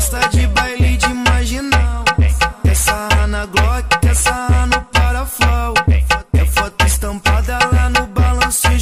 gostam de baile de marginal. Essa Ana Glock, essa no parafal. É foto estampada lá no balanço